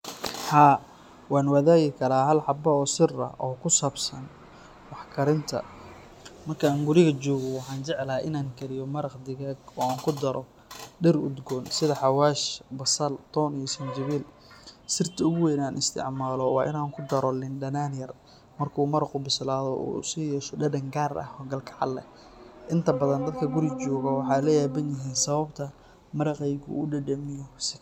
Haa, waan wadaagi karaa hal xabo oo sir ah oo ku saabsan wax karinta. Marka aan guriga joogo, waxaan jecelahay in aan kariyo maraq digaag oo aan ku daro dhir udgoon sida xawaash, basal, toon iyo sinjibiil. Sirta ugu weyn ee aan isticmaalo waa in aan ku daro liin dhanaan yar marka uu maraqu bislaado si uu u yeesho dhadhan gaar ah oo kalgacal leh. Inta badan dadka guriga joogaa waxay la yaaban yihiin sababta maraqaygu u dhadhamiyo si